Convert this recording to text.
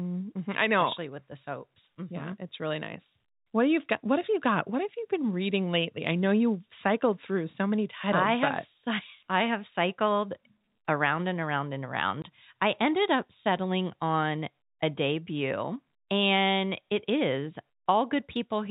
Mm-hmm. Mm-hmm. I know, especially with the soaps. Mm-hmm. Yeah, it's really nice. What do you've got? What have you got? What have you been reading lately? I know you cycled through so many titles. I have I have cycled around and around and around. I ended up settling on a debut, and it is All Good People